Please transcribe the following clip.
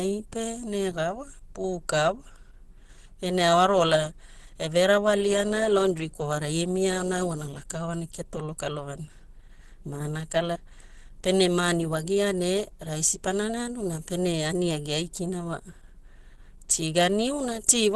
pe negawa puka wa. Ene ao aro ola eve rawaliana laundry kovara ie mia ao na au ana lakaoa ne ketolo kalovana mana kala'a. Pene ma'ani wagia ne raisi pana nanu na pene aniagi aikina wa tea ganiuna, tea